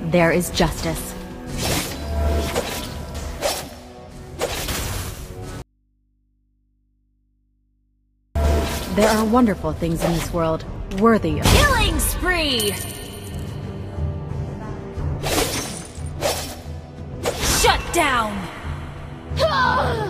there is justice. There are wonderful things in this world, worthy of- Killing spree!